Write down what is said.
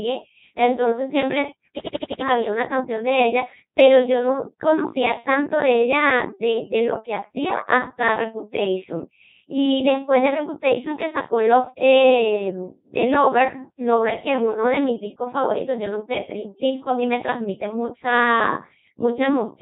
Entonces siempre que había una canción de ella, pero yo no conocía tanto de ella, de, de lo que hacía hasta Reputation. Y después de Reputation que sacó Love, eh, de Lover, Lover que es uno de mis discos favoritos, yo no sé, ese disco a mí me transmite mucha mucha emoción